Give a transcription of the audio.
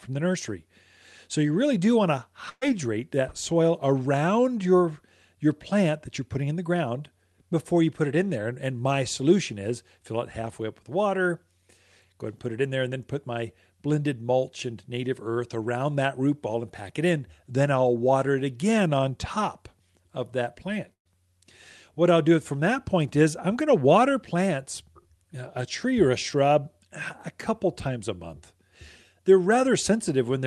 from the nursery. So you really do want to hydrate that soil around your your plant that you're putting in the ground before you put it in there. and my solution is fill it halfway up with water, go ahead and put it in there, and then put my blended mulch and native earth around that root ball and pack it in. Then I'll water it again on top of that plant. What I'll do from that point is I'm going to water plants, uh, a tree or a shrub, a couple times a month. They're rather sensitive when